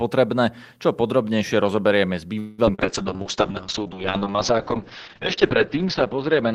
potrebné, čo podrobnejšie rozoberieme s bývalým predsedom ústavného súdu Jánom Mazákom. Ešte predtým sa pozrieme